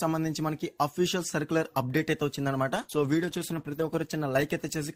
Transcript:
సంబంధించి మనకి official circular update అయితే వచ్చిందనమాట సో వీడియో చూసిన ప్రతి ఒక్కరు చిన్న లైక్ అయితే చేసి